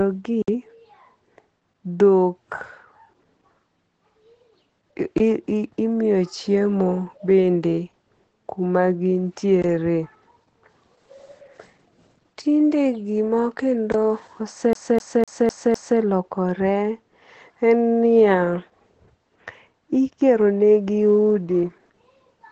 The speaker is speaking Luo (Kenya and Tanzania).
gi dhok imiyo chiemo bende kuma gintiere. Tinde gima kendo oselokore en niya, igero ne gi udi